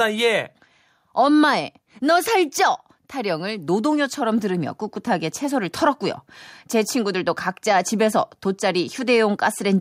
얘. 엄마의 너 살쪄. 타령을 노동요처럼 들으며 꿋꿋하게 채소를 털었고요. 제 친구들도 각자 집에서 돗자리, 휴대용 가스렌지